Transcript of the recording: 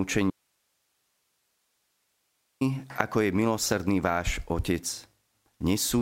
učeníkom, ako je milosrdný váš Otec.